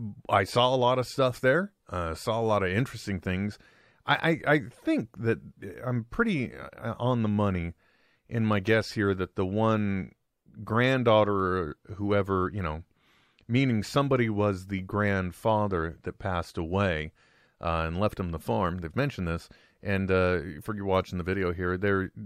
I saw a lot of stuff there. Uh, saw a lot of interesting things. I, I, I think that I'm pretty uh, on the money in my guess here that the one granddaughter or whoever, you know, meaning somebody was the grandfather that passed away uh, and left him the farm. They've mentioned this, and uh, for you watching the video here, there